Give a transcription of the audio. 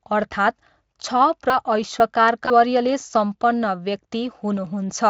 अर्थात् छ प्रकारका ऐश्वर्यले सम्पन्न व्यक्ति हुनुहुन्छ।